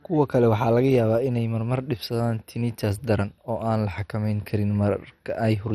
Kuwa kale waxaa laga yaabaa inay marmar dhibsadaan tinnitus daran, oo aan la xakamayn karin marka ay